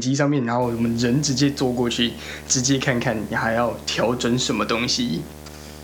机上面，然后我们人直接坐过去，直接看看你还要调整什么东西。